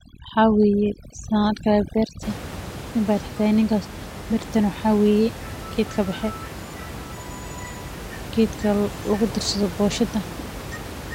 waxa waye saan arkaayo beerta nin ayaa dex taagan beerta geed kabaxe geedka